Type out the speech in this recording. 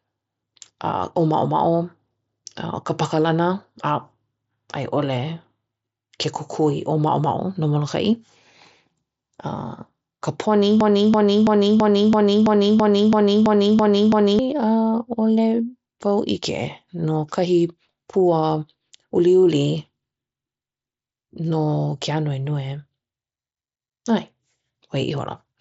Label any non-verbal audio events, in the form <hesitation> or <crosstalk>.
<hesitation> ʻŌmaʻomaʻo <hesitation> ka pakalana <hesitation> a i ʻole ke kukui ʻōmaʻomaʻo no Molokaʻi <hesitation> ka poni, ʻaʻole <hesitation> wau ʻike no kahi pua uliuli no ke ānuenue. ʻAe, ʻoia ihola.